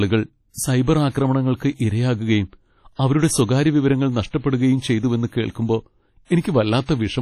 ആളുകൾ സൈബർ ആക്രമണങ്ങൾക്ക് ഇരയാകുകയും അവരുടെ സ്വകാര്യ വിവരങ്ങൾ നഷ്ടപ്പെടുകയും ചെയ്തുവെന്ന് കേൾക്കുമ്പോ എനിക്ക് വല്ലാത്ത